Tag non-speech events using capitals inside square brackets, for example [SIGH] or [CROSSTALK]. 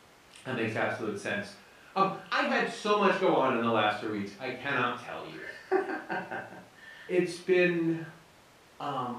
that makes absolute sense um i had so much go on in the last three weeks i cannot tell you [LAUGHS] it's been um